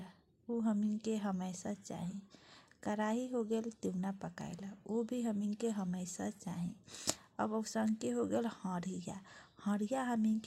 ऊ हमीनके हमेशा चाहि, कराही होगेल तिउना पकाएला, ऊ भि हमिनके हमेशा चाहि अब औसनके हरिँया, हरिँया